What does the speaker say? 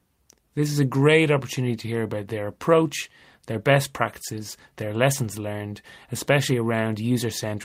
This is a great opportunity to hear about their approach, their best practices, their lessons learned, especially around user centric,